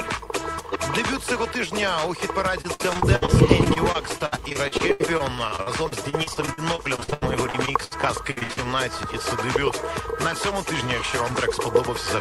цього тижня у хіт-параді тенденс Енді Вакста Іра Чемпіон разом з Денісом Біноклем саме його ремікс казки 18 і це дебют. На цьому тижні, якщо вам трек сподобався,